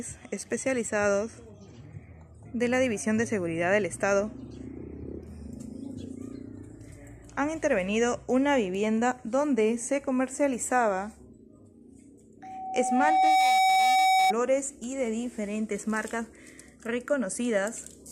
especializados de la División de Seguridad del Estado han intervenido una vivienda donde se comercializaba esmaltes de diferentes colores y de diferentes marcas reconocidas